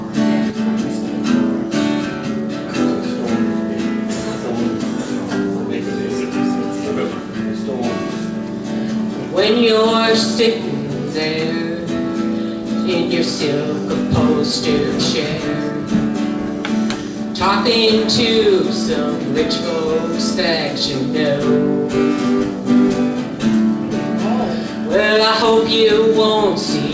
when you're sitting there in your silk upholstered chair, talking to some rich folks that you know. Well, I hope you won't see